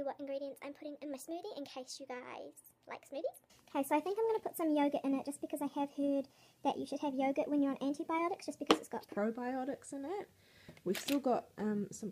what ingredients I'm putting in my smoothie in case you guys like smoothies. Okay, so I think I'm going to put some yogurt in it just because I have heard that you should have yogurt when you're on antibiotics just because it's got probiotics in it. We've still got um, some